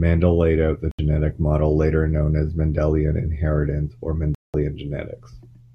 Mendel laid out the genetic model later known as Mendelian inheritance or Mendelian genetics.